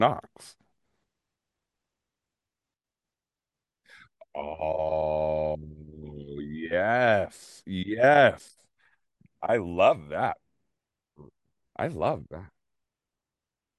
Knox. Oh, yes. Yes. I love that. I love that.